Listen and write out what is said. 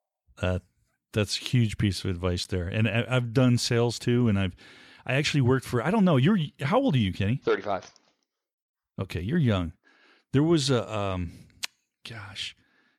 Uh, that's a huge piece of advice there. And I, have done sales too, and I've I actually worked for I don't know. You're how old are you, Kenny? Thirty five. Okay, you're young. There was a um, gosh, I'm